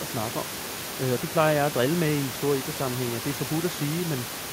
at snakke om. Øh, og det plejer jeg at drille med i store idrætssammenhæng, at det er forbudt at sige, men,